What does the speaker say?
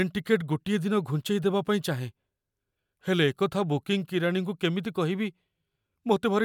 ticket ଗୋଟିଏ ଦିନ ଘୁଞ୍ଚେଇ ଦେବା ପାଇଁ ଚାହେଁ, ହେଲେ ଏକଥା ବୁକିଂ କିରାଣୀଙ୍କୁ କେମିତି କହିବି, ମୋତେ ଭାରି